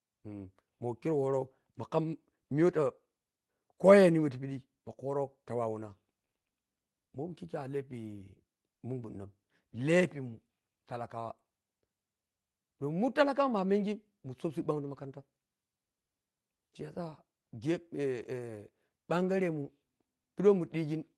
ma khero woro ma kham miya wah fa koyeni ti pidhi ma khumoron ti pidhi ma khuworon ta wawina momi khikhe a lafee minghwa dhinan laifimun talakawa mua muntalakawa muna mengi musoh sibba tamakaranta siyasa gyefen bangaremun pidhiwah mundhigin